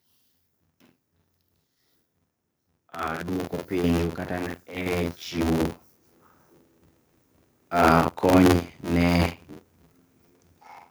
duoko penjo kata e chiwo kony ne